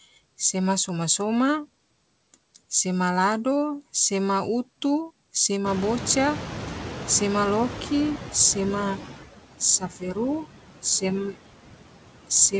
sema soma soma, sema lado, sema utu, sema boca, sema loki, sema saferu,